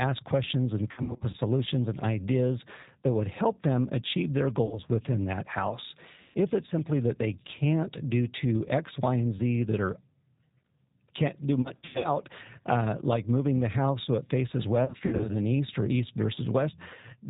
ask questions and come up with solutions and ideas that would help them achieve their goals within that house. If it's simply that they can't due to X, Y, and Z that are can't do much about, uh, like moving the house so it faces west rather than east or east versus west,